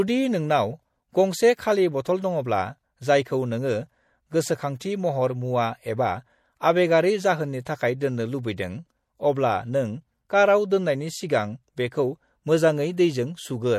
जुदि नोंनाव गंसे खालि बथल दङब्ला जायखौ नोङो गोसोखांथि महर मुवा एबा आबेगारि जाहोननि थाखाय दोननो लुबैदों, अब्ला नों काराव दोननायनि सिगां बेखौ मोजाङै दैजों सुगोर।